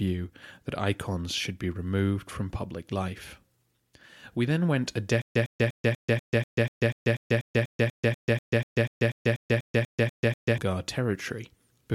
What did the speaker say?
view that icons should be removed from public life. We then went a decade Bulgar territory